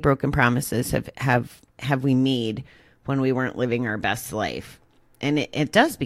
broken promises have have have we made when we weren't living our best life and it, it does